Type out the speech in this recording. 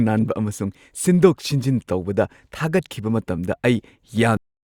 ꯂꯨ-ꯅꯥꯟꯕ ꯑꯃꯁꯨꯡ ꯁꯤꯟꯗꯣꯛ-ꯁꯤꯟꯖꯤꯟ ꯇꯧꯕꯗ ꯊꯥꯒꯠꯈꯤꯕ ꯃꯇꯝꯗ ꯑꯩ ꯌꯥꯝꯅ